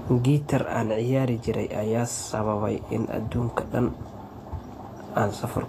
Gitar an ciyarijire ayaa sawabey ina adunka daan aan safar